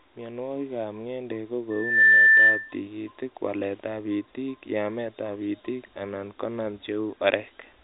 Mionwokikab ng'endek ko nunetab tikitik, waletab itikab , yametab itik, anan konam cheu orek.